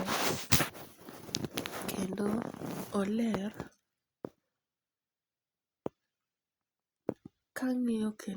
kendo oler kang'iyo kendo